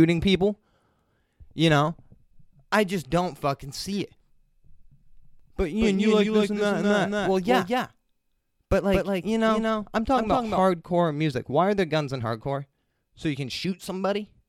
shooting people? You know? I just don't fucking see it. But Ian, you like this and that and that. Well, yeah. But, like, you know, I'm talking about hardcore music. Why are there guns in hardcore? So you can shoot somebody?